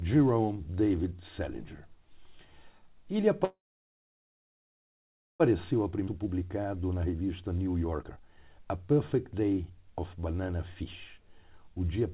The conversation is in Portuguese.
Jerome David Salinger. Ele apareceu a primeira publicado na revista New Yorker, A Perfect Day of Banana Fish O Dia